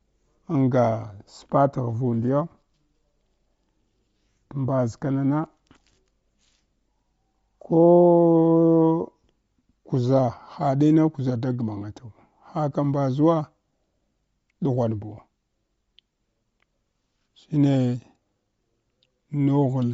anga spat ghvundiya tmbaʒka na na ko kuʒa haɗina kuʒa da gmangatan haka mbaʒuwa ɗughwanbu shine noghl